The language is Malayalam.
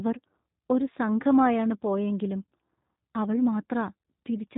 അവർ ഒരു സംഘമായാണ് പോയെങ്കിലും അവൾ മാത്ര